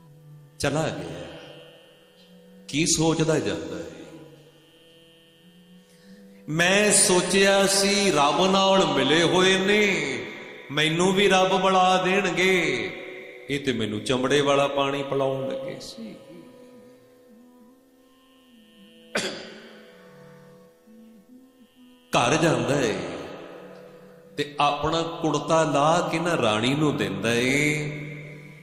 ਚਲਾ ਗਿਆ ਕੀ ਸੋਚਦਾ ਜਾਂਦਾ ਹੈ ਮੈਂ ਸੋਚਿਆ ਸੀ ਰੱਬ ਨਾਲ ਮਿਲੇ ਹੋਏ ਨੇ ਮੈਨੂੰ ਵੀ ਰੱਬ ਬਣਾ ਦੇਣਗੇ ਇਹ ਤੇ ਮੈਨੂੰ ਚਮੜੇ ਵਾਲਾ ਪਾਣੀ ਪਲਾਉਣ ਲੱਗੇ ਸੀ ਘਰ ਜਾਂਦਾ ਏ ਤੇ ਆਪਣਾ ਕੁੜਤਾ ਲਾ ਕੇ ਨਾ ਰਾਣੀ ਨੂੰ ਦਿੰਦਾ ਏ